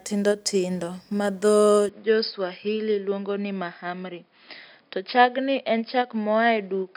matindo tindo ma dho jo swahili luongo ni mahamri to chagni en chak moa e duka